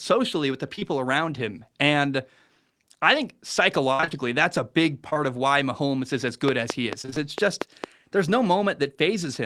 socially with the people around him. And I think psychologically, that's a big part of why Mahomes is as good as he is. Is it's just there's no moment that fazes